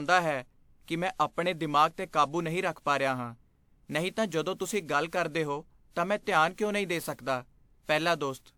ਹੈ ਕੀ ਮੈਂ ਆਪਣੇ ਦਿਮਾਗ਼ 'ਤੇ ਕਾਬੂ ਨਹੀਂ ਰੱਖ ਪਾ ਰਿਹਾ ਹਾਂ, ਨਹੀਂ ਤਾਂ ਜਦੋਂ ਤੁਸੀਂ ਗੱਲ ਕਰਦੇ ਹੋ ਤਾਂ ਮੈਂ ਧਿਆਨ ਕਿਉਂ ਨਹੀਂ ਦੇ ਸਕਦਾ? ਪਹਿਲਾ ਦੋਸਤ